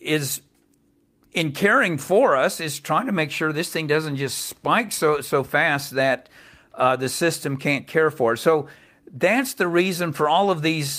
is in caring for us is trying to make sure this thing doesn't just spike so so fast that uh, the system can't care for it. So that's the reason for all of these